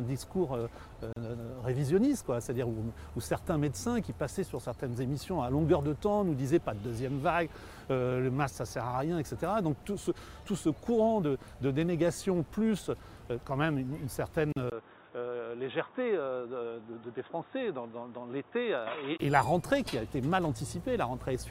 discours euh, euh, révisionniste, c'est-à-dire où, certains médecins qui passaient sur certaines émissions à longueur de temps nous disaient pas de deuxième vague, le masque ça sert à rien, etc. Donc tout ce, tout ce courant de, dénégation plus quand même une certaine... Euh, légèreté euh, des Français dans, l'été euh, et, la rentrée qui a été mal anticipée, la rentrée